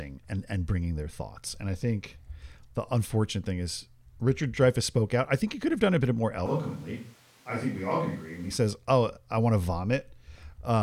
and and bringing their thoughts. And I think the unfortunate thing is Richard Dreyfuss spoke out. I think he could have done it a bit more eloquently. I think we all can agree when he says, "Oh, I want to vomit."